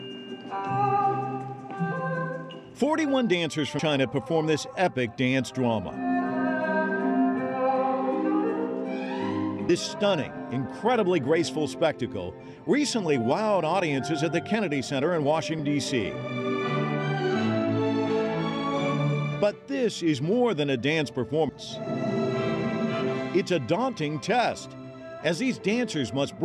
41 dancers from China perform this epic dance drama. This stunning, incredibly graceful spectacle recently wowed audiences at the Kennedy Center in Washington, D.C. But this is more than a dance performance. It's a daunting test, as these dancers must